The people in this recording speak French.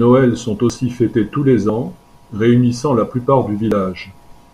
Noël sont aussi fêtés tous les ans, réunissant la plupart du village.